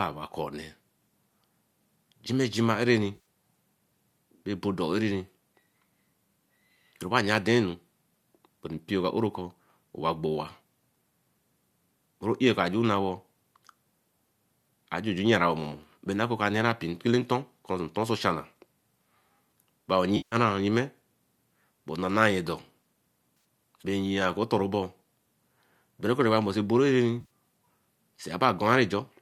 bɛ akaa oneh jima jima e-ren, bɛ ebo þɔ e-reri, nɔ ba ya-a ada-enu, (but)mpio yo ka-o’ro kɔ owa gbo owa ro-o i-yɛ kɔ aju na wo-or?aju-ju yiaru a-o mɔmɔ. B enu na nɔɔ ɔka nɛ-ɛ mpikele ntɔɔ kɔ ntɔ oso ɔchana bɛ a-o eyia rannyima ebe onana gɛ þɔ ebɛ yi-a oku ɔtɔɔ ru baa. Gbere kɔ newa mɔ oso eborɛ ɛ-rɛ-rig osii yaba gɔari ejɔ.